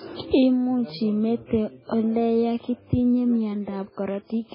Imuch imitei oleya ngitinye miondab korotik